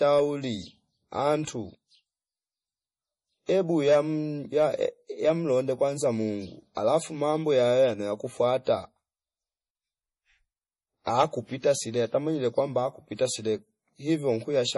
yashauli antu embu yam- ya- yamlonde kwanza Mungu alafu mambo yayaye kufuata akupita sile kama ile kwamba akupita silevi ivo nkuwia kuyashauli